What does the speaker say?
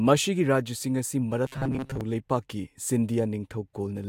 ꯃꯁꯤꯒꯤ ꯔꯥꯖ꯭ꯌꯥꯁꯤꯡ ꯑꯁꯤ ꯃꯔꯥꯊꯥ ꯅꯤꯡꯊꯧ ꯂꯩꯄꯥꯛꯀꯤ ꯁꯤꯟꯙꯤꯌꯥ ꯅꯤꯡꯊꯧꯀꯣꯜꯅ